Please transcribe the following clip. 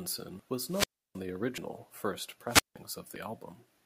Robinson" was the original, first pressings of the album.